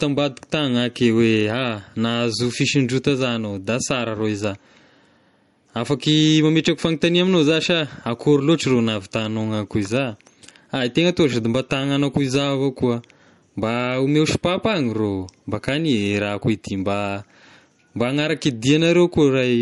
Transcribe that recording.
tambadika tagny ahy ke hoe: ah! Nahazo fisondrota za agnao, da sara rô iza, afaky mametraky fagnotania amignao za sha, akôry loatra rô nahavitagnao gn'akoa iza, ay? Tegna atoy sody mba ta hagnano akoa izahavo akoa, mba omeo sopapa any rô, mba ka ny eh, raha koa ity mba mba hanaraky diagnareo koa ray